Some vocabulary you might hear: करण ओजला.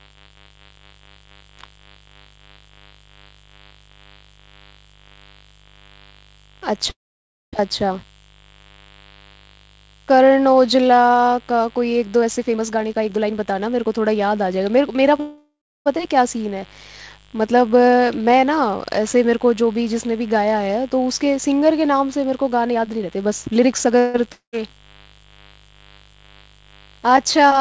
अच्छा अच्छा करण ओजला का कोई एक दो ऐसे फेमस गाने का एक दो लाइन बताना मेरे को थोड़ा याद आ जाएगा मेरे मेरा पता है क्या सीन है मतलब अ, मैं ना ऐसे मेरे को जो भी जिसने भी गाया है तो उसके सिंगर के नाम से मेरे को गाने याद नहीं रहते बस लिरिक्स अगर थोड़े अच्छा